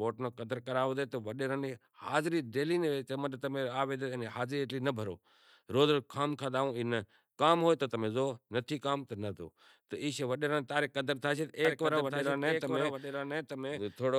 ووٹ نو قدر کرانوو سے تو وڈیراں نی ڈیلی حاضری ناں بھرو۔ تر